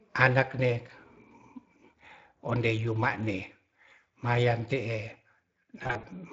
anak ne ondei yumak'nri mayan te'